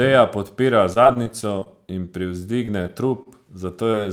Odeja podpira zadnjico in privzdigne trup, zato je